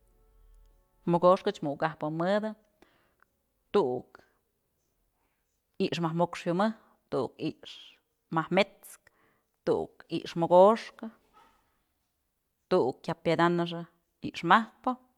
Mokoxkëch mukëkajpë mëdë tu'uk i'ixë majk mox jyumëjtë, tu'uk i'ix majk met's kë, tu'uk i'ix mokoxkë, tu'uk tyam pyedanëxë i'ixë majkëpë